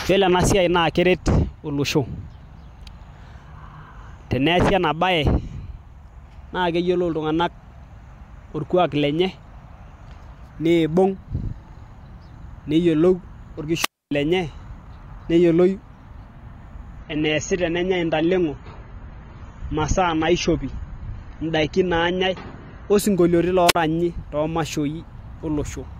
Yiolo ena siai naa keret olosho teneesi ena baye naa keyiolou iltung'anak orkuak lenye neibung neyiolou orkishopie lenye neyioloi eneesi tenenyai intaleng'o masaa naishopi intaiki naanyai osinkolioti looranyi toomashoi olosho.